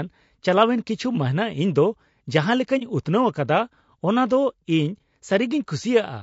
ᱪᱟᱞᱟᱣᱮᱱ ᱠᱤᱪᱷᱩ ᱢᱟᱹᱱᱦᱟᱹ ᱤᱧ ᱫᱚ ᱡᱟᱦᱟ ᱞᱮᱠᱟᱧ ᱩᱛᱷᱱᱟᱹᱣ ᱟᱠᱟᱫᱟ ᱚᱱᱟ ᱫᱚ ᱤᱧ ᱥᱟᱹᱨᱤᱜᱮᱧ ᱠᱩᱥᱤᱭᱟᱜᱼᱟ